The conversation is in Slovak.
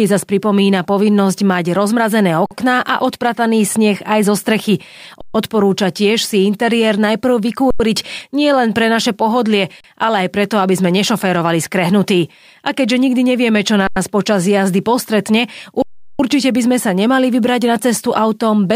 zas pripomína povinnosť mať rozmrazené okná a odprataný sneh aj zo strechy. Odporúča tiež si interiér najprv vykúriť, nie len pre naše pohodlie, ale aj preto, aby sme nešoférovali skrehnutí. A keďže nikdy nevieme, čo nás počas jazdy postretne, určite by sme sa nemali vybrať na cestu autom